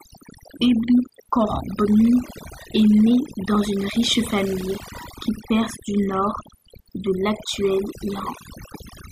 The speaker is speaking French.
Ibn Khordadbeh est né dans une riche famille perse du nord de l'actuel Iran.